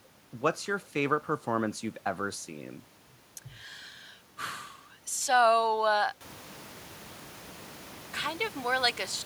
what's your favorite performance you've ever seen? So uh, kind of more like a